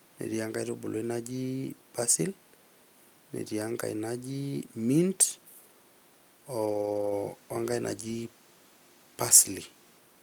netii enkae aitubului naji persil , netii enkae naji mint oo enkae naji pasli